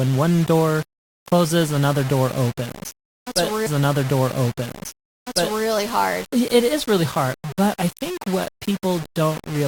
one door closes, another door opens. That's but really hard. It is really hard. But I think what people don't